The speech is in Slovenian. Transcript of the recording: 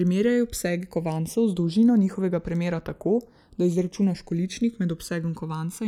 Primerjaj obsege kovancev z dolžino njihovega premera tako, da izračunaš količnik med obsegom kovanca